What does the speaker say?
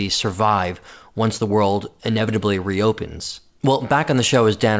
survive once the world inevitably reopens? Well, back on the show is Dan